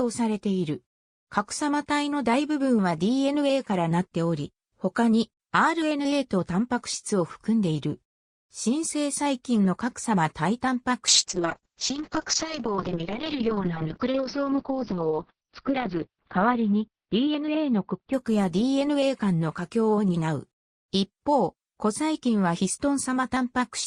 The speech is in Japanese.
用されている。核様体の大部分は DNA からなっており、他に RNA とタンパク質を含んでいる。新生細菌の核様体タンパク質は、真核細胞で見られるようなヌクレオソーム構造を作らず、代わりに DNA の屈曲や DNA 間の過強を担う。一方、古細菌はヒストン様タンパク